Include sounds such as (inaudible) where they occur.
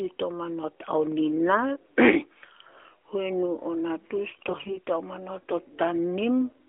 o manot ao nina, (noise) huenu o natus tohit o manot ao tanim,